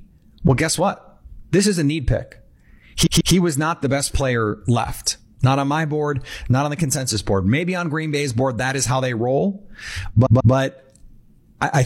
Well, guess what? This is a need pick. He was not the best player left. Not on my board, not on the consensus board. Maybe on Green Bay's board, that is how they roll. But I,